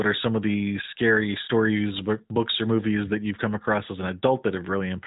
are some of the scary stories, b- books, or movies that you've come across as an adult that have really